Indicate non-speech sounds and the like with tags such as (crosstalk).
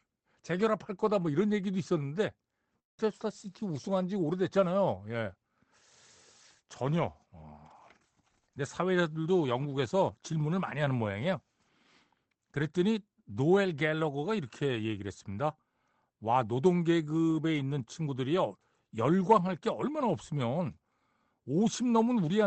(laughs) 재결합할 거다 뭐 이런 얘기도 있었는데 맨체스터 시티 우승한 지 오래됐잖아요. 예. 전혀. 어. 근데 사회자들도 영국에서 질문을 많이 하는 모양이에요. 그랬더니 노엘 갤러거가 이렇게 얘기를 했습니다. 와, 노동계급에 있는 친구들이요. 열광할 게 얼마나 없으면 50 넘은 우리한테